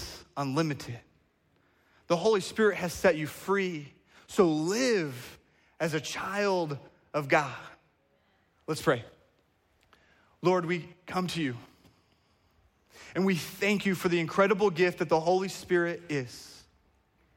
unlimited. The Holy Spirit has set you free. So live as a child of God. Let's pray. Lord, we come to you and we thank you for the incredible gift that the Holy Spirit is.